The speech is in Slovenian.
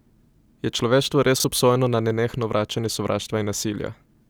Je človeštvo res obsojeno na nenehno vračanje sovraštva in nasilja?